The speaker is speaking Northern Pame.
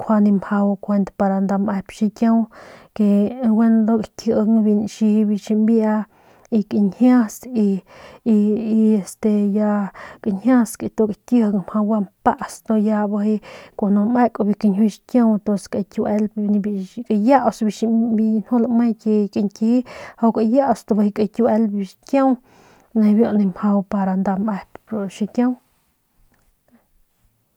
nkjuande mjau kuent nda pa mep xikiau ke gueno kakiing biu nxi biu ximbia y kañjias y y y este ya kañjias y tu kakijing gua mpats y tu ya bijiy kun meuk kañjiuy xkiau ntuns kakiuel kayiats biu ximbia nju lame ki kanki mjau kayiauts y bijiy kakiuel biu xkiau nibiu nijiy mjau pa nda mep bu xikiau.